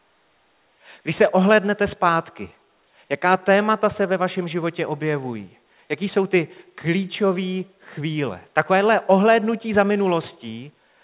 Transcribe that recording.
Když se ohlednete zpátky, jaká témata se ve vašem životě objevují, jaký jsou ty klíčové chvíle, takovéhle ohlédnutí za minulostí